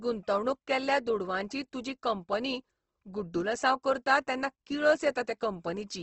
गुंतवणूक केल्ल्या दुडवांची तुजी कंपनी गुड्डुलसांव करता तेन्ना किळस येता ते कंपनीची.